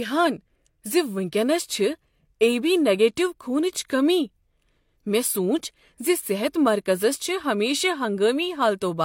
بیہان ز وٕنکینس چھےٚ اے بی پازٹو خونٕچ کٔمی۔ مےٚ سوٗنچ ز صحت مرکزس چھےٚ ہمیشہٕ ہنگٲمی حالتو